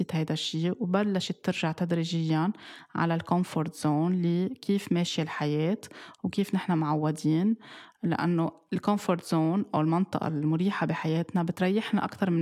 هيدا الشي وبلشت ترجع تدريجيا على الكومفورت زون لكيف ماشية الحياة وكيف نحن معودين لأنه الكومفورت زون أو المنطقة المريحة بحياتنا بتريحنا أكتر من